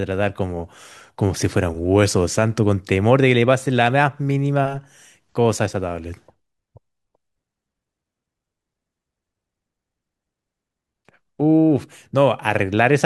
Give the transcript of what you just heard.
tratar como, como si fuera un hueso santo, con temor de que le pase la más mínima cosa a esa tablet. Uf, no, arreglar esa